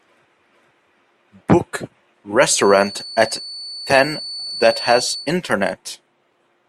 book restaurant at ten that has internet